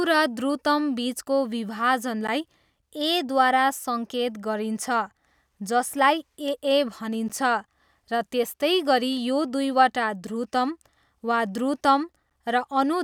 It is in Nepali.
र द्रुतमबिचको विभाजनलाई 'ए'द्वारा सङ्केत गरिन्छ, जसलाई 'ए ए' भनिन्छ, र त्यस्तै गरी यो दुईटा ध्रुतम वा ध्रुतम र